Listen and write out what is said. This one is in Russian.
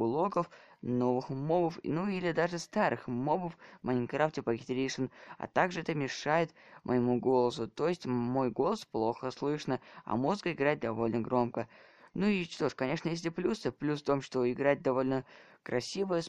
блоков, новых мобов, ну или даже старых мобов в Майнкрафте Pocket А также это мешает моему голосу, то есть мой голос плохо слышно, а мозг играет довольно громко. Ну и что ж, конечно, есть и плюсы. Плюс в том, что играть довольно красивая,